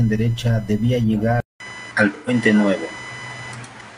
derecha debía llegar al puente nuevo.